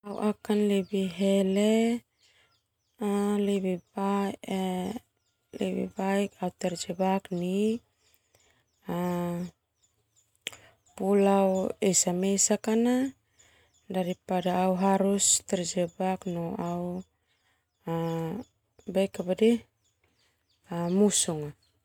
Au lebih hele lebih baik au terjebak nai pulau esa mesak karna daripada au harus terjebak no au musuh.